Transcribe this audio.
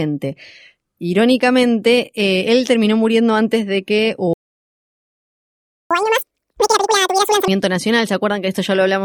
Irónicamente, eh, él terminó muriendo antes de que, o ahí nomás, de que la película tuviera su lanzamiento nacional. ¿Se acuerdan que esto ya lo hablamos